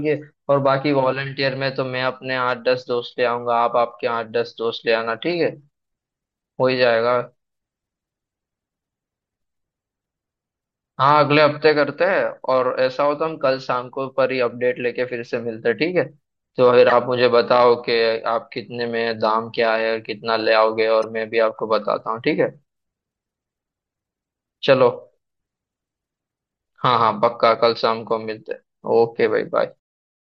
लोगे और बाकी वॉलंटियर में तो मैं अपने आठ दस दोस्त ले आऊंगा आप आपके आठ दस दोस्त ले आना ठीक है हो ही जाएगा हाँ अगले हफ्ते करते हैं और ऐसा हो तो हम कल शाम को पर ही अपडेट लेके फिर से मिलते हैं ठीक है तो फिर आप मुझे बताओ कि आप कितने में दाम क्या है और कितना ले आओगे और मैं भी आपको बताता हूँ ठीक है चलो हाँ हाँ पक्का कल शाम को मिलते हैं ओके भाई बाय